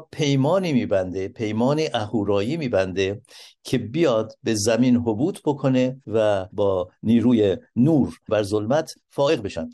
پیمانی میبنده پیمان اهورایی میبنده که بیاد به زمین حبوط بکنه و با نیروی نور بر ظلمت فائق بشن